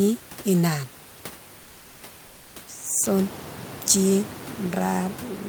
nane. Soune, thine, rare,